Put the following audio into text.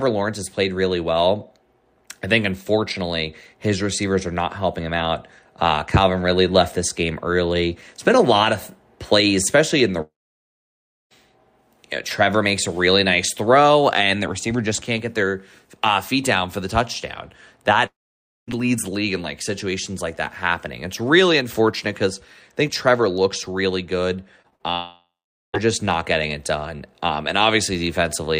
Lawrence has played really well. I think unfortunately his receivers are not helping him out. Uh, Calvin Ridley left this game early. It's been a lot of plays, especially in the you know, Trevor makes a really nice throw and the receiver just can't get their uh, feet down for the touchdown. That leads league in like situations like that happening. It's really unfortunate because I think Trevor looks really good. just not getting it done, um, and obviously defensively